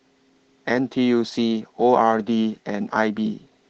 N T U C O R D and I B